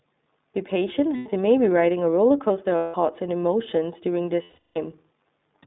be patient as he may be riding a roller coaster thoughts and emotions during this time